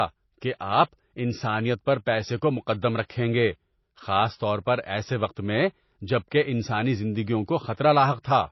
کہ آپ انسانیت پر پیسے کو مقدم رکھیں گے، خاص طور پر ایسے وقت میں جب کہ انسانی زندگیوں کو خطرہ لاحق تھا۔